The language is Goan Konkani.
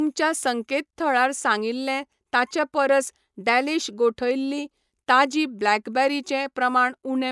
तुमच्या संकेतथळार सांगिल्लें ताचे परस डॅलीश गोठयल्लीं ताजीं ब्लॅकबेरी चें प्रमाण उणें